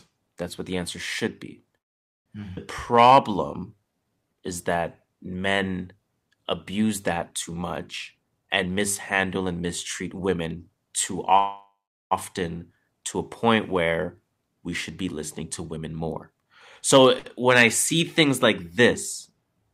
That's what the answer should be. Mm-hmm. problem is that men abuse that too much and mishandle and mistreat women too often to a point where we should be listening to women more. So when I see things like this,